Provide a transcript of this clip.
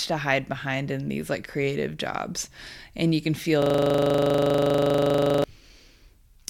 to hide behind in these like creative jobs, and you can feel